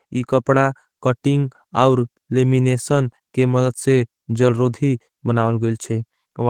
इस कपड़ा कटिंग और लेमिनेशन के मदद से जल। रोधी बनावल गया है